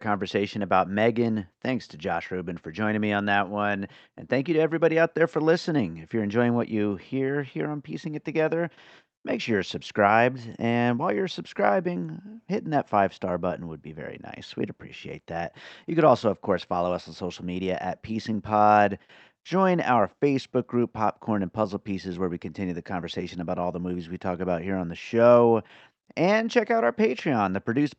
conversation about Megan. Thanks to Josh Rubin for joining me on that one. And thank you to everybody out there for listening. If you're enjoying what you hear here on Piecing It Together, make sure you're subscribed. And while you're subscribing, hitting that five star button would be very nice. We'd appreciate that. You could also, of course, follow us on social media at Piecing Pod. Join our Facebook group, Popcorn and Puzzle Pieces, where we continue the conversation about all the movies we talk about here on the show. And check out our Patreon, the Produced